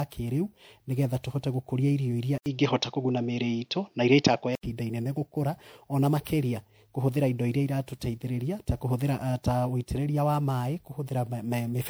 kĩrĩu nĩgetha tũhote gũkũria irio iria ingĩhota kũguna mĩrĩ itũ na iria itakũheo ihinda inene gũkũra ona makĩria kũhuthĩra indo iria iratũteithĩrĩria ta kũhuthĩra ta wĩtĩriria wa maĩ kũhũthĩra